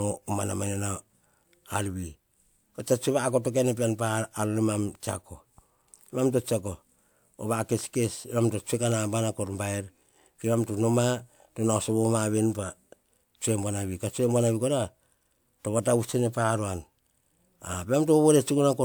o vama na ina ar vi, o yia tsa va koto ka ne pean. Ar ne mam tsiako, o va keskes, mam to tsuek a nambana kor bair ke mam to noma to nau sopo ma veni pa tsue, ka tsue buanavi kora to va ta vuts en pa aran. Emam to vovore tsuk noma,